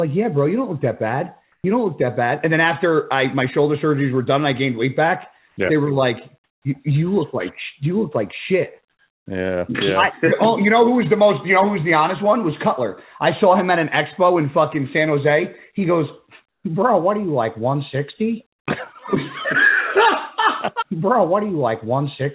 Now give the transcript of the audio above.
like, yeah, bro, you don't look that bad. You don't look that bad. And then after I my shoulder surgeries were done and I gained weight back, yeah. they were like, you, you look like you look like shit. Yeah. yeah. I, oh, you know who was the most? You know who was the honest one? Was Cutler. I saw him at an expo in fucking San Jose. He goes, "Bro, what are you like 160?" Bro, what are you like 160?